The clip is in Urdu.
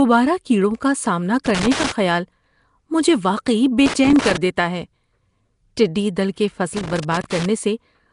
دوبارہ کیڑوں کا سامنا کرنے کا خیال مجھے واقعی بے چین کر دیتا ہے۔ ٹڈی دل کے فصل برباد کرنے سے